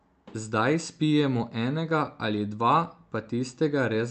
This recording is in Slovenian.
Zdaj spijemo enega ali dva, pa tistega res